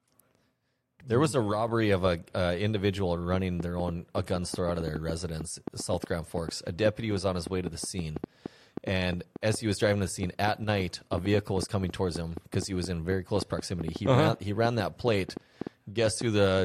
There was a robbery of a uh, individual running their own a gun store out of their residence, South Grand Forks. A deputy was on his way to the scene, and as he was driving to the scene at night, a vehicle was coming towards him because he was in very close proximity. He uh-huh. ran, he ran that plate. Guess who the